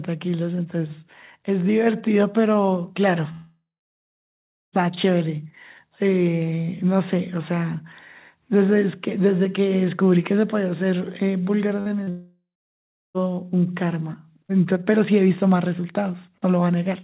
kilos. Entonces, es divertido, pero claro, está chévere. Eh, no sé, o sea, desde es que, desde que descubrí que se podía hacer eh, búlgaras en sido un karma. Entonces, pero sí he visto más resultados, no lo voy a negar.